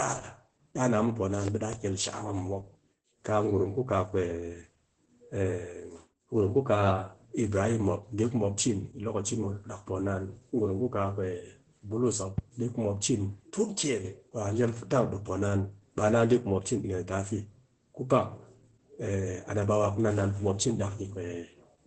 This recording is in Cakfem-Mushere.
daar, daa na mi poo naan ɓe daa kel shaawa mɨ mop. Kaa gurum ku kaa gurum ku kaa ibrahim mop, bii ku mop lokaci muut a poo naan, gurum ku kaa, bulus mop bii ku mop cin duk kyen ɓe jep tang poo naan baa naa bii ku mop cin ɗikin litafi, ku pak anabawa ku nan nan ku mop cin dak ɗikin